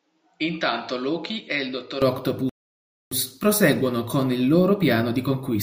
Intanto Loki e il Dottor Octopus proseguono con il loro piano di conquista.